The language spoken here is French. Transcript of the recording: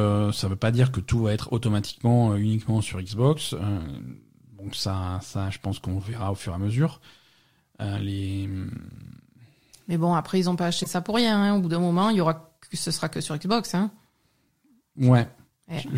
ne veut pas dire que tout va être automatiquement uniquement sur Xbox. donc ça, ça, je pense qu'on verra au fur et à mesure. les... Mais bon, après, ils n'ont pas acheté ça pour rien. Hein. Au bout d'un moment, il y aura que ce sera que sur Xbox. Hein. Ouais. Je,